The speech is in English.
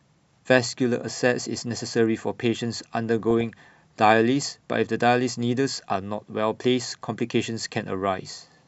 vascular access is necessary for patients undergoing dialysis but if the dialysis needles are not well placed complications can arise